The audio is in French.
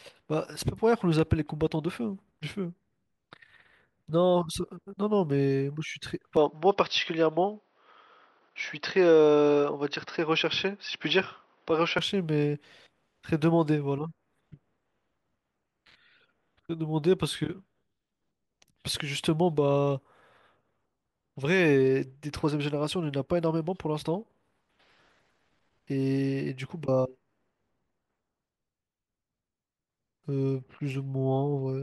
Bah, c'est pas pour rien qu'on nous appelle les combattants de feu, hein, du feu. hein. Non, ça- non, non, mais moi je suis très... Enfin, moi particulièrement, je suis très, euh, on va dire, très recherché, si je puis dire. Pas recherché, mais très demandé, voilà. Très demandé parce que, parce que justement, bah, en vrai, des troisième génération, il n'y en a pas énormément pour l'instant. Et, et du coup, bah, euh, plus ou moins, en vrai.